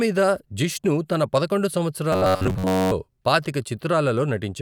జిష్ణు తన పదకొండు సంవత్సరాల అనుభవంలో పాతిక చిత్రాలలో నటించారు.